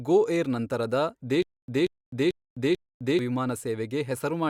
GoAir ನಂತರದ ವಿಮಾನ ಸೇವೆಗೆ ಹೆಸರು